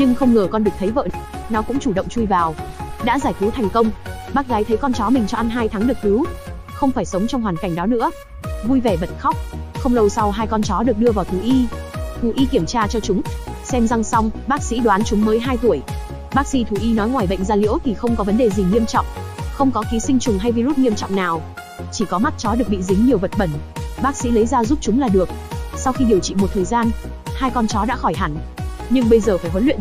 Nhưng không ngờ con đực thấy vợ nó cũng chủ động chui vào. Đã giải cứu thành công, bác gái thấy con chó mình cho ăn hai tháng được cứu, không phải sống trong hoàn cảnh đó nữa. Vui vẻ bật khóc. Không lâu sau hai con chó được đưa vào thú y. Thú y kiểm tra cho chúng, xem răng xong, bác sĩ đoán chúng mới 2 tuổi. Bác sĩ thú y nói ngoài bệnh da liễu thì không có vấn đề gì nghiêm trọng, không có ký sinh trùng hay virus nghiêm trọng nào. Chỉ có mắt chó được bị dính nhiều vật bẩn. Bác sĩ lấy ra giúp chúng là được. Sau khi điều trị một thời gian, hai con chó đã khỏi hẳn. Nhưng bây giờ phải huấn luyện